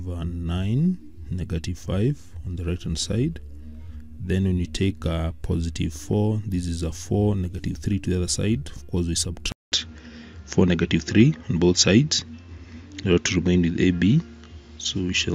uh, 9 negative 5 on the right hand side then when you take a uh, positive 4 this is a 4 negative 3 to the other side of course we subtract 4 negative 3 on both sides in order to remain with AB so we shall